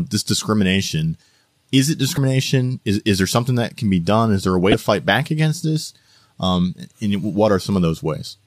this discrimination. Is it discrimination? Is is there something that can be done? Is there a way to fight back against this? Um, and what are some of those ways?